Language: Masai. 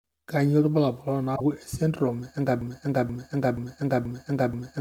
Kainyio irbulabul onaapuku esindirom enkabila